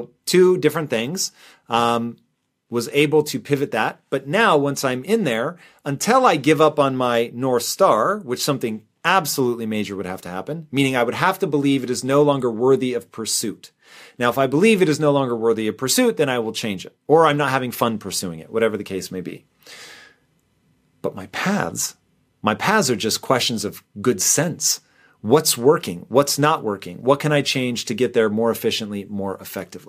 two different things. Um, was able to pivot that. But now, once I'm in there, until I give up on my North Star, which something absolutely major would have to happen, meaning I would have to believe it is no longer worthy of pursuit. Now, if I believe it is no longer worthy of pursuit, then I will change it, or I'm not having fun pursuing it, whatever the case may be. But my paths, my paths are just questions of good sense. What's working? What's not working? What can I change to get there more efficiently, more effectively?